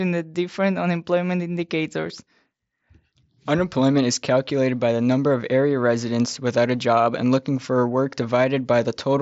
the different unemployment indicators? Unemployment is calculated by the number of area residents without a job and looking for work divided by the total